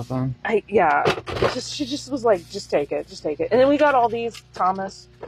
on. I yeah, just she just was like, just take it, just take it. And then we got all these Thomas,